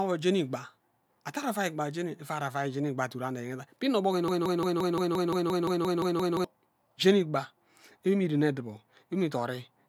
awo jeni igba ate ari avai igba jeni ije ari avar jeni igba duduk enyeng isan mbino obok inom ijeni igba ami ireni edibo nwi mmi idori